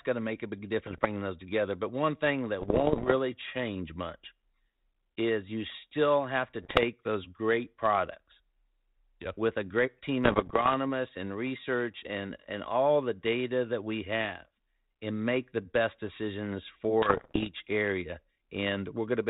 going to make a big difference bringing those together. But one thing that won't really change much is you still have to take those great products yep. with a great team of agronomists and research and and all the data that we have and make the best decisions for each area. And we're going to be